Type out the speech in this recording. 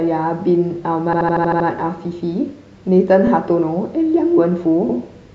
Yahya Bin Ahmed Afifi Nathan Hartono and Liang Wenfu